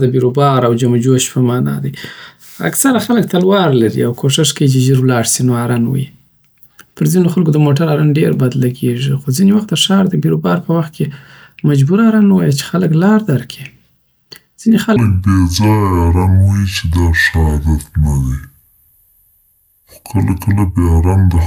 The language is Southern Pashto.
دبیروبار او جمجوش په معنی دی اکثره خلک تلوار لری او کوښښ کوی چی ژر ولاړ سی نو هارن ویی پرځینی خلکو دموټر هارن ډیر بد لګیږی خو ځینی وخت د ښار دبیربار په وخت کی مجبور هارن ووهی چی خلک لار درکړی ځینې خلک بې ځایه هارن وهي چی دا ښه عادت نه دی. خو کله کله بیا هارن د